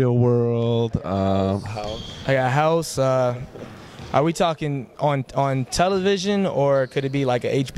Real World, um, House. I got House. Uh, are we talking on on television or could it be like a